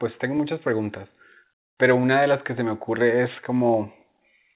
pues tengo muchas preguntas, pero una de las que se me ocurre es como...